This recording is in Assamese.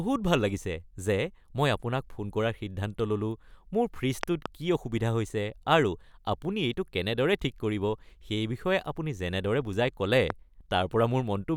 বহুত ভাল লাগিছে যে মই আপোনাক ফোন কৰাৰ সিদ্ধান্ত ল’লোঁ-মোৰ ফ্ৰিজটোত কি অসুবিধা হৈছে আৰু আপুনি এইটো কেনেদৰে ঠিক কৰিব সেই বিষয়ে আপুনি যেনেদৰে বুজাই ক’লে তাৰ পৰা মোৰ মনটো